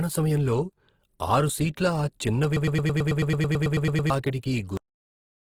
సమయంలో ఆరు సీట్ల ఆ చిన్న తాకిడికి